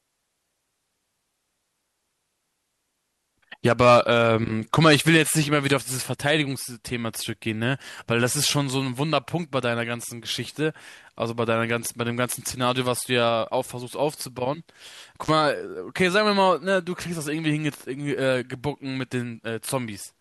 Ja, aber ähm, guck mal, ich will jetzt nicht immer wieder auf dieses Verteidigungsthema zurückgehen, ne? Weil das ist schon so ein Wunderpunkt bei deiner ganzen Geschichte, also bei deiner ganzen, bei dem ganzen Szenario, was du ja auch versuchst aufzubauen. Guck mal, okay, sagen wir mal, ne, du kriegst das irgendwie hinge irgendwie, äh, gebacken mit den äh, Zombies.